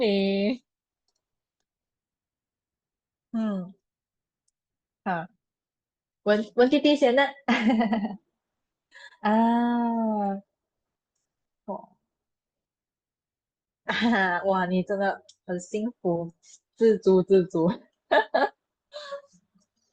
你！嗯，好，文文弟弟先呢？啊，哦，哇，你真的很幸福，知足知足。